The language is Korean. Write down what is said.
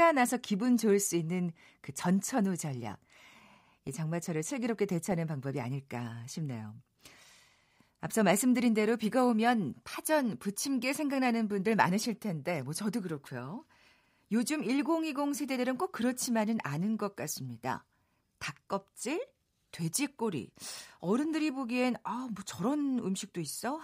나서 기분 좋을 수 있는 그 전천후 전략. 이 장마철을 슬기롭게 대처하는 방법이 아닐까 싶네요. 앞서 말씀드린 대로 비가 오면 파전, 부침개 생각나는 분들 많으실 텐데 뭐 저도 그렇고요. 요즘 1020 세대들은 꼭 그렇지만은 않은 것 같습니다. 닭껍질, 돼지꼬리. 어른들이 보기엔 아, 뭐 저런 음식도 있어?